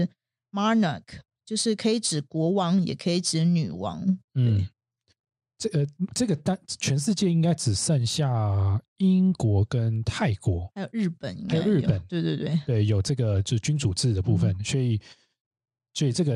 monarch。就是可以指国王，也可以指女王。嗯，这个这个单全世界应该只剩下英国跟泰国，还有日本，有日本，对对对，对有这个就是君主制的部分，所以所以这个